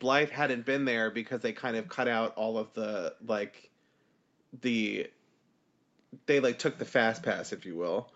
Blythe hadn't been there because they kind of cut out all of the like the they like took the fast pass, if you will.